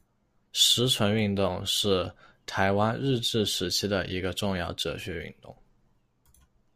实存运动是台湾日治时期的一个重要哲学运动。